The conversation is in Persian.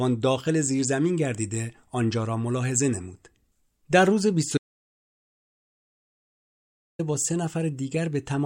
توان داخل زیرزمین گردیده آنجا را ملاحظه نمود. در روز 26 با سه نفر دیگر به